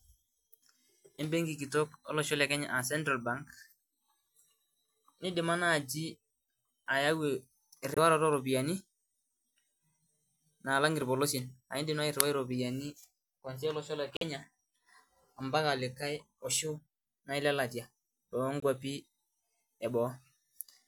embenki kitok olosho le kenya uh central bank nidima naaji ayau erriwaroto oropiani naalang irpolosien aindim naai airriwai iropiani kwanzia olosho le kenya mpaka likae osho naai lelatia lonkuapi eboo